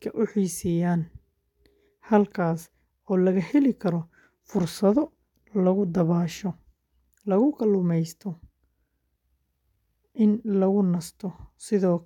u xiiseeyaan, halkaas oo laga heli karo fursado lagu dabaasho, lagu kaluumeysato, iyo lagu nasto. Sidoo